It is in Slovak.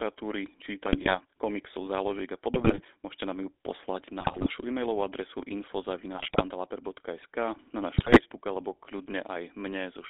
literatúry, čítania, komiksov, záložiek a podobne. Môžete nám ju poslať na našu e-mailovú adresu infozavináčkandalaper.sk, na náš Facebook alebo kľudne aj mne so